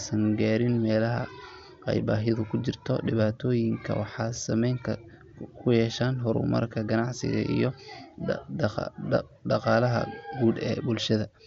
aysan gaarin meelaha ay baahidu ka jirto. Dhibaatooyinkan waxay saameyn ku yeeshaan horumarka ganacsiga iyo dhaqaalaha guud ee bulshada.